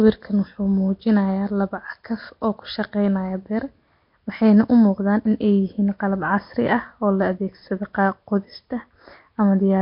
sawirkan wuxu munijanaya labo cagaf oo kushaqeynayo bir, waxaynah umuqdan inay yihin qalab casri ah oo la adhegsade qodhista am,a